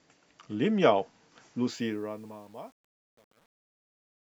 Lim Yau Lucy Ratnammah Samuel and